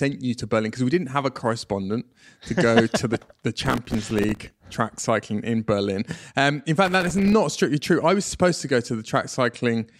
sent you to Berlin because we didn't have a correspondent to go to the, the Champions League track cycling in Berlin. Um, in fact, that is not strictly true. I was supposed to go to the track cycling